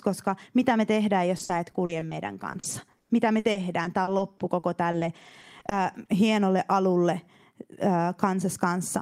koska mitä me tehdään, jos sä et kulje meidän kanssa? Mitä me tehdään? Tämä on loppu koko tälle äh, hienolle alulle äh, kansas kanssa